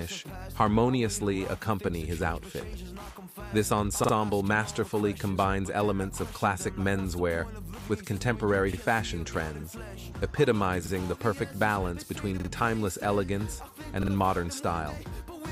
harmoniously accompany his outfit. This ensemble masterfully combines elements of classic menswear with contemporary fashion trends, epitomizing the perfect balance between timeless elegance and modern style.